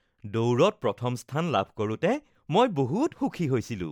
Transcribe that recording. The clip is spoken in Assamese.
দৌৰত প্ৰথম স্থান লাভ কৰোতে মই বহুত সুখী হৈছিলো।